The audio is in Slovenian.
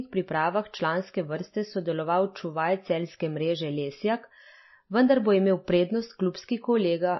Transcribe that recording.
pripravah članske vrste sodeloval čuvaj celjske mreže Lesjak, vendar bo imel prednost klubski kolega